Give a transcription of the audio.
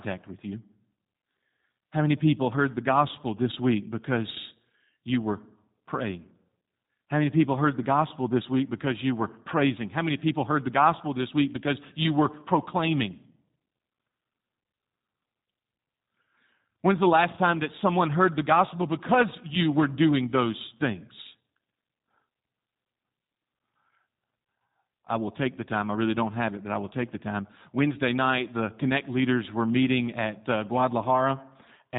contact with you. How many people heard the gospel this week because you were praying? How many people heard the gospel this week because you were praising? How many people heard the gospel this week because you were proclaiming? When's the last time that someone heard the gospel because you were doing those things? I will take the time. I really don't have it, but I will take the time. Wednesday night, the Connect leaders were meeting at uh, Guadalajara,